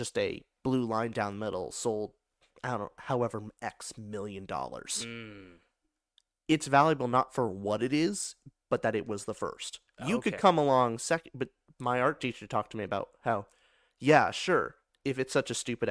just a blue line down the middle sold, I don't know, however X million dollars. Mm. It's valuable not for what it is, but that it was the first. you okay. could come along second, but my art teacher talked to me about how, yeah, sure, if it's such a stupid